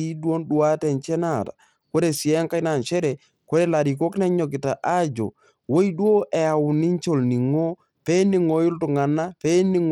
siiduo duat enye naata, ore sii enkae naa nchere ore larikok nenyokita aajo oi duo eyau ninche olningo, pee eningokinoi ajo, pee eningoi iltunganak, pee eningoi